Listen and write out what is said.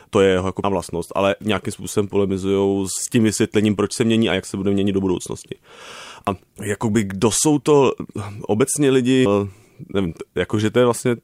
To je jeho jako vlastnost, ale nějakým způsobem polemizují s tím vysvětlením, proč se mění a jak se bude měnit do budoucnosti. jakoby kdo jsou to obecně lidi, uh, nevím, jakože to je vlastně